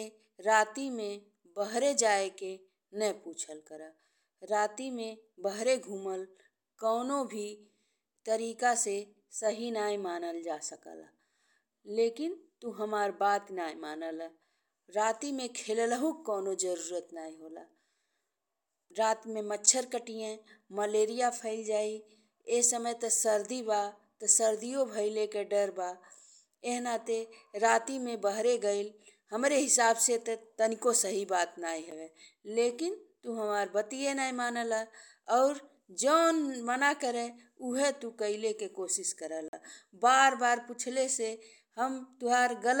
राति में बहरा जाए के ने पुछल करा। राति में बहरा घुमल कउनों भी तरीका से सही नहीं मानल जा सकला, लेकिन तू हमार बात नहीं मनेला। राति में खेललाहु के कउनों जरूरत नहीं होला। रात में मच्छर काटीहे, मलेरिया फैल जाइ। एह समय ते सर्दी बा ते सर्दियो भइले के डर बा। एह नाते राति में बहरा गइल हमरे हिसाब से त तरीका सही बात नहीं हवे, लेकिन तू हमार बातिए नहीं मनेला और जोन मना करे उहे तू कइले के कोशिश करेला। बार बार पुछले से हम तुहार